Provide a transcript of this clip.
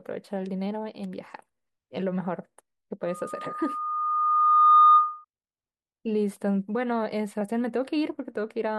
Aprovechar el dinero en viajar. Es lo mejor que puedes hacer. Listo. Bueno, eh, Sebastián, me tengo que ir porque tengo que ir